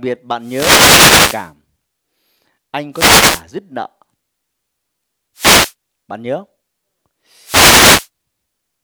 biệt bạn nhớ cái đoạn biểu cảm anh có thể trả dứt nợ bạn nhớ